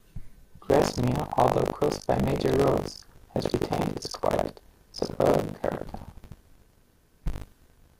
Grasmere although crossed by major roads has retained its quiet suburban character.